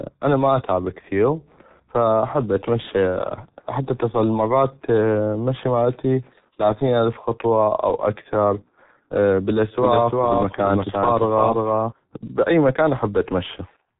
انا ما اتعب كثيغ فاحب اتمشى ،حتى تصل مرات المشي مالتي ثلاثين الف خطوة او اكثر بل الاسواق او بالمكانات الفارغة ب اي مكان احب اتمشى.